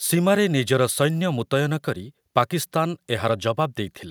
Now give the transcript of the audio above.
ସୀମାରେ ନିଜର ସୈନ୍ୟ ମୁତୟନ କରି ପାକିସ୍ତାନ ଏହାର ଜବାବ ଦେଇଥିଲା